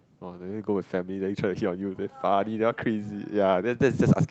oh that mean go with family then try to hit on you damn funny that one crazy ya then that is just asking